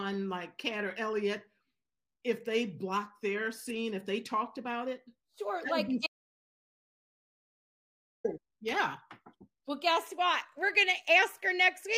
like Kat or Elliot if they blocked their scene, if they talked about it? Sure. That'd like so Cool. Yeah. Well, guess what? We're going to ask her next week